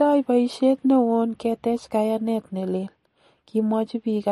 boishet newon ketech kayanet nelel," Kimwochi biikab